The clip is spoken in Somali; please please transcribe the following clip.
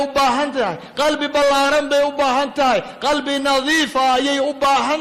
u baahan tahay qalbi ballaaran bay u baahan tahay qalbi nadiifa ayay u baahan